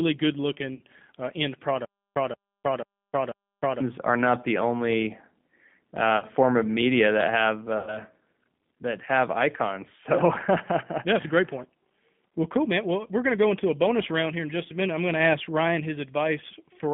good looking uh, end product. games are not the only uh, form of media that have uh, that have icons. So yeah, that's a great point. Well, cool, man. Well, we're going to go into a bonus round here in just a minute. I'm going to ask Ryan his advice for